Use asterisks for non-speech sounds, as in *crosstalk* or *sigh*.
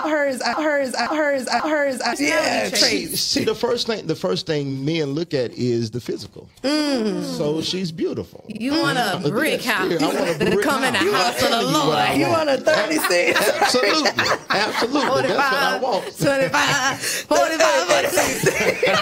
personality yeah, traits. See, the first thing the first thing men look at is the physical. Mm. So she's beautiful. You want a brick house? I want a brick come house. in the you house of the Lord. You want a thirty-six? *laughs* Absolutely, absolutely. 45, That's what I want. 25, 45, 46. *laughs* you